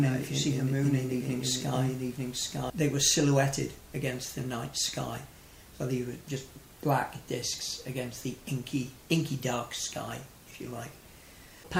Uh, if you see the moon in, in, in, in an evening sky, they were silhouetted against the night sky. So they were just black discs against the inky, inky dark sky, if you like.